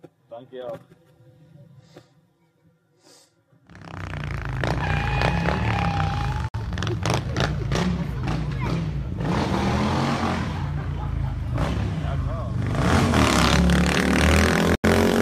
Danke auch.